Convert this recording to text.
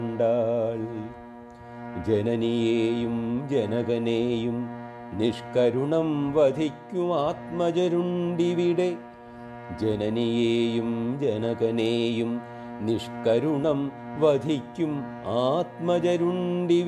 കണ്ടാൽ ജനനിയെയും ജനകനെയും നിഷ്കരുണം വധിക്കും ആത്മജരുണ്ടിവിടെ ജനനിയെയും ജനകനെയും നിഷ്കരുണം വധിക്കും ആത്മജരുണ്ടിവിടെ